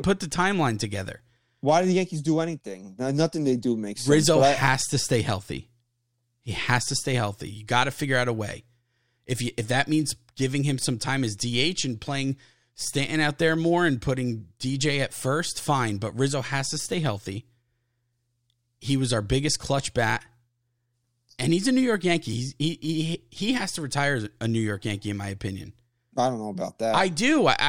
put the timeline together. Why do the Yankees do anything? Nothing they do makes sense. Rizzo has to stay healthy. He has to stay healthy. You got to figure out a way. If you if that means giving him some time as DH and playing Stanton out there more and putting DJ at first, fine. But Rizzo has to stay healthy. He was our biggest clutch bat and he's a New York Yankee. He's, he he he has to retire as a New York Yankee, in my opinion. I don't know about that. I do. I